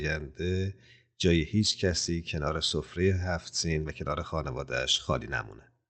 آینده جای هیچ کسی کنار سفره سین و کنار خانوادهش خالی نمونه